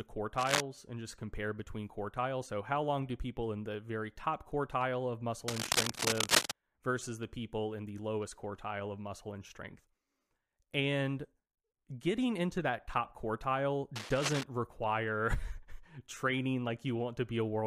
quartiles and just compare between quartiles. So how long do people in the very top quartile of muscle and strength live versus the people in the lowest quartile of muscle and strength? And getting into that top quartile doesn't require training like you want to be a world